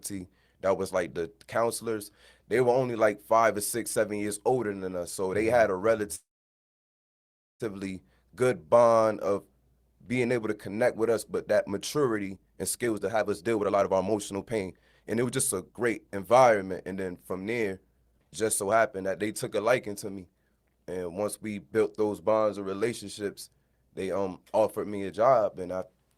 that was like the counselors, they were only like five or six, seven years older than us. So they had a relatively good bond of being able to connect with us, but that maturity and skills to have us deal with a lot of our emotional pain. And it was just a great environment. And then from there, just so happened that they took a liking to me. And once we built those bonds and relationships, they um offered me a job, and I